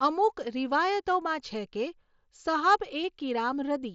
અમુક રિવાયતોમાં છે કે સહાબએ કિરામ રદિ.